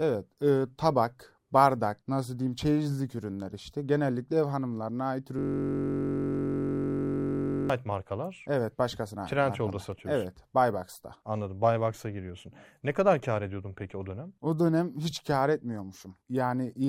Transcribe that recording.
Evet, e, tabak, bardak, nasıl diyeyim çeyizlik ürünler işte. Genellikle ev hanımlarına ait ürünler ait markalar. Evet başkasına ait. Trendyol'da satıyorsun. Evet Buybox'ta. Anladım Buybox'a giriyorsun. Ne kadar kar ediyordun peki o dönem? O dönem hiç kar etmiyormuşum. Yani